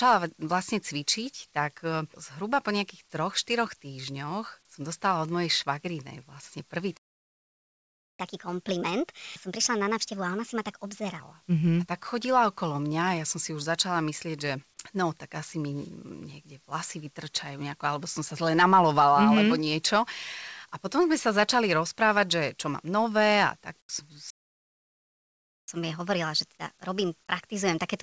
začala vlastne cvičiť, tak e, zhruba po nejakých troch, štyroch týždňoch som dostala od mojej švagrinej vlastne prvý taký kompliment. Som prišla na návštevu a ona si ma tak obzerala. Mm-hmm. A tak chodila okolo mňa a ja som si už začala myslieť, že no tak asi mi niekde vlasy vytrčajú nejako, alebo som sa zle namalovala, mm-hmm. alebo niečo. A potom sme sa začali rozprávať, že čo mám nové a takto som, som jej hovorila, že teda robím, praktizujem takéto